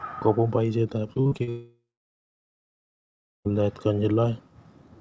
Kobun boisietab tuguk kolet konyil oeng